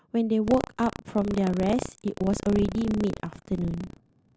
when they woke up from their rest it was already mid afternoon